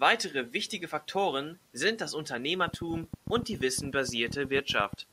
Weitere wichtige Faktoren sind das Unternehmertum und die wissensbasierte Wirtschaft.